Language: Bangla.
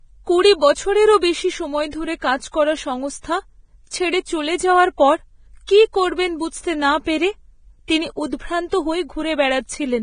কুড়ি বছরেরও বেশি সময় ধরে কাজ করা সংস্থা ছেড়ে চলে যাওয়ার পর কি করবেন বুঝতে না পেরে তিনি উদ্ভ্রান্ত হয়ে ঘুরে বেড়াচ্ছিলেন।